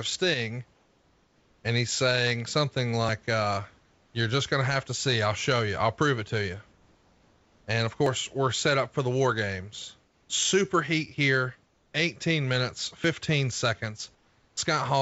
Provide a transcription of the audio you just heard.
of Sting, and he's saying something like, uh, "You're just gonna have to see. I'll show you. I'll prove it to you." And of course, we're set up for the war games. Super heat here. 18 minutes, 15 seconds. Scott Hall's